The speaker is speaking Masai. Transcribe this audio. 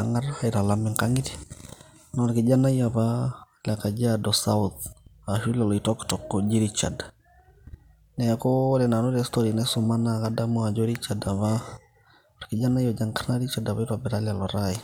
ang'ata aitalam inkang'itie naa orkijanai apa le Kajaido South arashu le Oloitokitok oji Ricahrd. Neeku ore nanu te story naisuma naa kadamu ajo Richard apa oitobira lelo taai.